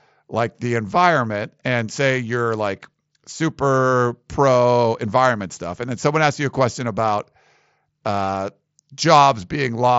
like the environment and say you're like super pro environment stuff. And then someone asks you a question about uh, jobs being lost